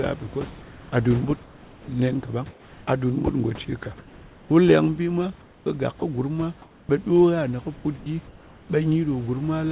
gha. A dung ɓut nen ka bang. A dung ɓut goce ka. Wuleng bi mwa kɨ gak kɨ gurumwa, ɓa ɗo gha me put ghi ɓa gye ɗo gurum mwa